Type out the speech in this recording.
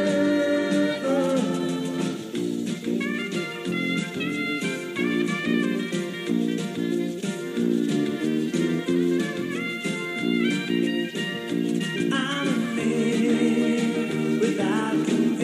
I'm amazed.